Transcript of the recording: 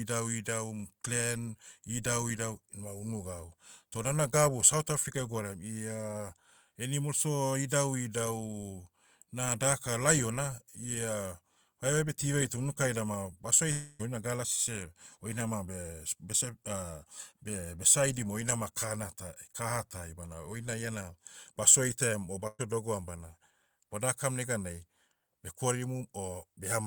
idauidaum, clan, idauidau, na unu gau. Toda na gabu south africa egouraim, ia, animal so, idauidau. Na daka lion ah, ia, vaevae beh tiviai toh unukai dama, basoitaiam oina galasi seh, oinama beh s- bese- beh- besaidimu oinama kahana ta- kaha tai bana oina iana, baso itaiam o baso dogoam bana, bodakam neganai, bekorimum o, beha